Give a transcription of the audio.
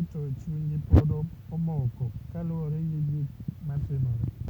duto chunygi pod omoko kaluwore gi gik matimore.